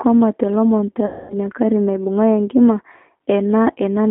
Eikwamate lomon tiatwa inagari naibunga enkima, ena enalimu